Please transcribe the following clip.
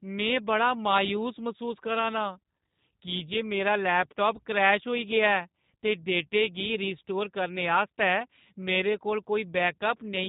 में बड़ी मायूसी मसूस करा ना आं की जे मेरा लैपटाप क्रैश होई गेआ ऐ, ते डेटे गी रीस्टोर करने आस्तै मेरे कोल कोई बैकअप